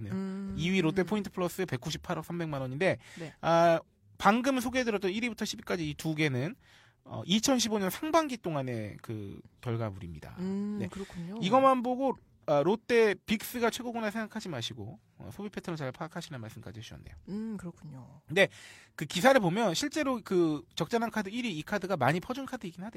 음. 2위 롯데 포인트 플러스 198억 300만 원인데, 네. 아, 방금 소개해드렸던 1위부터 10위까지 이 두 개는 어, 2015년 상반기 동안의 그 결과물입니다. 음, 네. 그렇군요. 이것만 보고 아, 롯데 빅스가 최고구나 생각하지 마시고 어, 소비 패턴을 잘 파악하시는 말씀까지 해주셨네요. 음 그렇군요. 근데 그 기사를 보면 실제로 그적절한 카드 1위, 이 카드가 많이 퍼준 카드이긴 하대요.